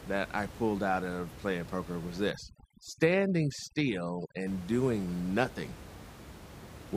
that I pulled out of playing poker was this standing still and doing nothing